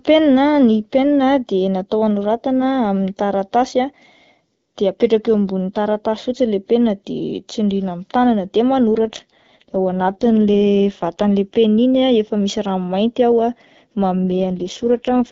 penina, ny penina dia natao anoratana amin'ny taratasy ah, de apetraka eo ambon'ny taratasy fotsiny le penina de tsindriana amin'ny tanàna de manoratra, ao anatin'le vatan'le penina iny efa misy ranomainty ao ah manome anle soratra